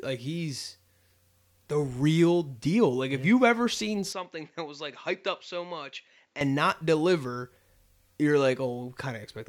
like he's the real deal. Like if you've ever seen something that was like hyped up so much and not deliver, you're like, oh, kind of expect